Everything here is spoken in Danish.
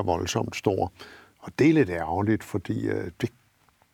er voldsomt stor. Og det er lidt ærgerligt, fordi øh, det,